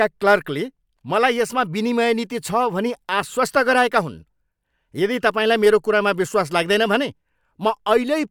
क्लर्कले मलाई यसमा विनिमय नीति छ भनी आश्वस्त गराएका हुन्। यदि तपाईँलाई मेरो कुरामा विश्वास लाग्दैन भने म अहिल्यै